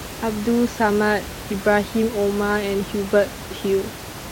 Abdul Samad Ibrahim Omar and Hubert Hill